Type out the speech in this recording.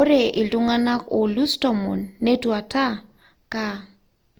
Ore iltunganak olus tomon netwata CAR.